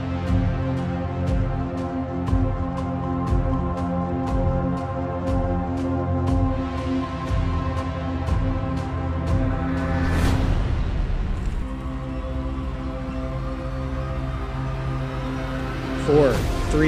four, three,